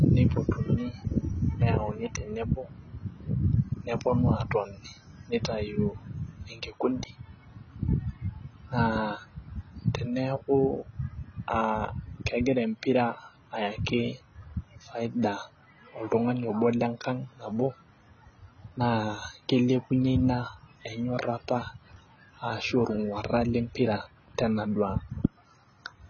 neipotuni, neyauni tenebo, nepuonu aatoni nitayu, enkikundii. naa teneeku kegira empira ayaki faida oltungani obo lenkang' nabo naa kilepunye ina enyorrata ashu olng'uara le mpira tenaduoo ang'.neeku